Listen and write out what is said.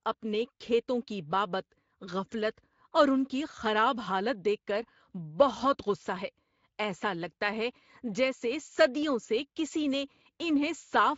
اپنے کھیتوں کی بابت غفلت اور ان کی خراب حالت دیکھ کر بہت غصہ ہے۔ ایسا لگتا ہے جیسے صدیوں سے کسی نے انہیں صاف